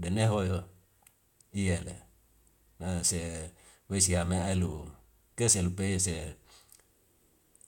dene hoi ho iyele na se wesi ame aelu kese lupa ese